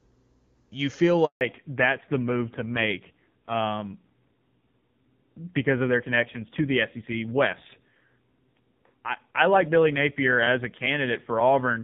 you feel like that's the move to make um, because of their connections to the SEC West. I, I like Billy Napier as a candidate for Auburn